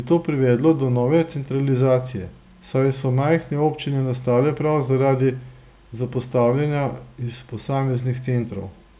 to privedlo do nove centralizacije, saj so majhne občine nastale prav zaradi zapostavljanja iz posameznih centrov.